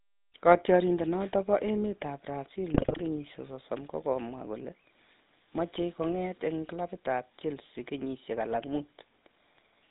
Katyarindet noton bo emet ab Brazil ne bo kenyisiek sosom ko komwa kole moche konget en klabit ab Chelsea kenyisiek alak muut